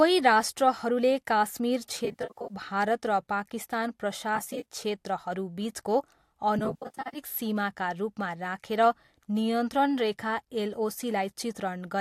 राष्ट्रहरूले काश्मीर क्षेत्रको भारत र पाकिस्तान प्रशासित क्षेत्रहरू बिचको अनौपचारिक सीमाका रूपमा राखेर नियन्त्रण रेखा एलओसीलाई चित्रण